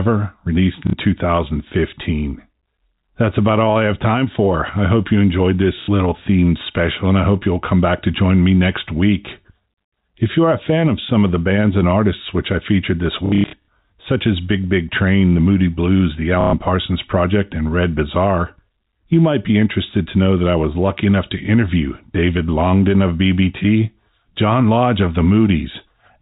Never, released in 2015. That's about all I have time for. I hope you enjoyed this little themed special, and I hope you'll come back to join me next week. If you are a fan of some of the bands and artists which I featured this week, such as Big Big Train, The Moody Blues, The Alan Parsons Project, and Red Bazar, you might be interested to know that I was lucky enough to interview David Longdon of BBT, John Lodge of The Moody's,